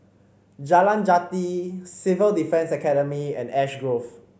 Jalan Jati Civil Defence Academy and Ash Grove